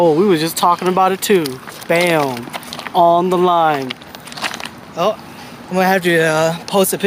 Oh, we were just talking about it too. Bam, on the line. Oh, I'm gonna have to uh, post a